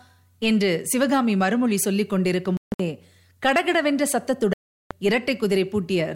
என்று சிவகாமி மறுமொழி சொல்லிக் கொண்டிருக்கும் போதே கடகடவென்ற சத்தத்துடன் இரட்டை குதிரை பூட்டிய